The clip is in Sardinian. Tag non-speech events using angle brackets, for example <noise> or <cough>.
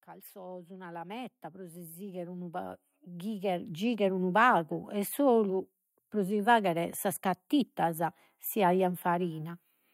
<unintelligible> una lametta pro si <hesitation> unu <hesitation> gighere <hesitation> gighere unu pagu 'e <hesitation> pro si faghere sas cattittas si aian farina.